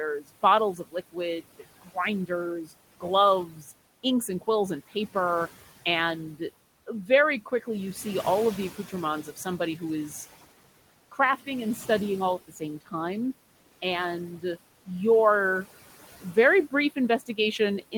there's bottles of liquid, there's grinders, gloves, inks and quills and paper. And very quickly, you see all of the accoutrements of somebody who is crafting and studying all at the same time. And your very brief investigation in